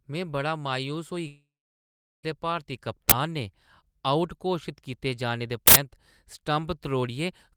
में बड़ा मायूस होई जिसलै भारती कप्तान ने आउट घोशत कीते जाने दे परैंत्त स्टंप त्रोड़ियै